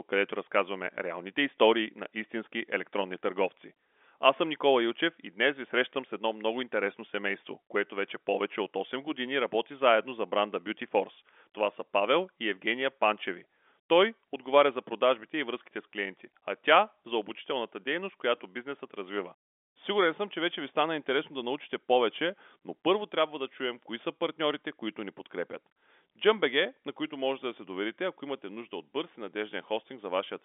където разказваме реалните истории на истински електронни търговци. Аз съм Никола Илчев и днес ви срещам с едно много интересно семейство, което вече повече от 8 години работи заедно за бранда Beauty Force. Това са Павел и Евгения Панчеви. Той отговаря за продажбите и връзките с клиенти, а тя за обучителната дейност, която бизнесът развива. Сигурен съм, че вече ви стана интересно да научите повече, но първо трябва да чуем кои са партньорите, които ни подкрепят. JumpBG, на които можете да се доверите, ако имате нужда от бърз и надежден хостинг за вашия